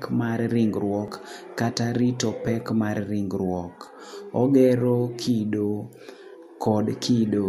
mar ringruok kata rito pek mar ringruok. Ogero kido kod kido,